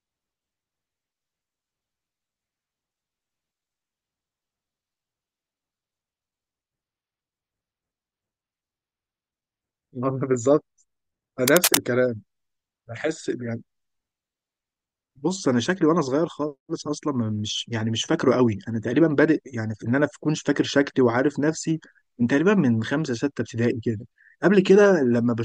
بالظبط نفس الكلام بحس بص انا شكلي وانا صغير خالص اصلا ما- مش يعني مش فاكره قوي انا تقريبا بادئ يعني في ان انا اكونش فاكر شكلي وعارف نفسي من تقريبا من خمسه سته ابتدائي كده قبل كده لما